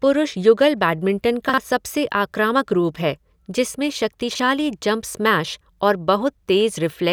पुरुष युगल बैडमिंटन का सबसे आक्रामक रूप है जिसमे शक्तिशाली जंप स्मैश और बहुत तेज़ रिफ्लेक्स